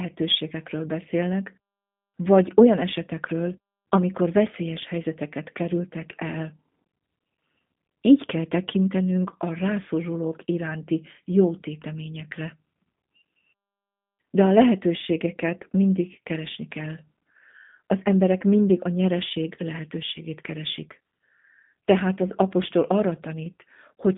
lehetőségekről beszélnek, vagy olyan esetekről, amikor veszélyes helyzeteket kerültek el. Így kell tekintenünk a rászorulók iránti jó téteményekre. De a lehetőségeket mindig keresni kell az emberek mindig a nyereség lehetőségét keresik. Tehát az apostol arra tanít, hogy